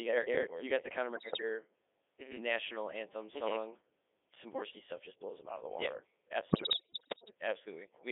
you got Eric the Eric, you got the Conor McGregor mm-hmm. national anthem mm-hmm. song. Mm-hmm. stuff just blows him out of the water. Yeah, absolutely, absolutely. We